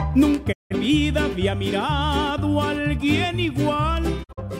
Nunca vida había mirado a alguien igual.